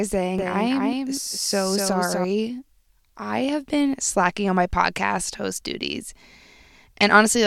saying I am so sorry. I have been slacking on my podcast host duties. And honestly,